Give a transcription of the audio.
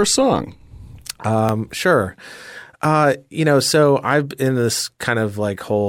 song. Um, sure. Uh, you know, so I've in this kind of like whole